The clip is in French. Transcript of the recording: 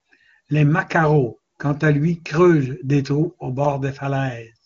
Le macareux, quant à lui, creuse des trous au bord des falaises.